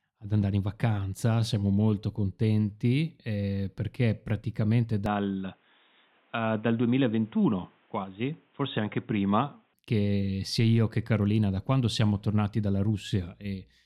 ad andare in vacanza, siamo molto contenti eh, perché praticamente dal, uh, dal 2021 quasi, forse anche prima, che sia io che Carolina, da quando siamo tornati dalla Russia e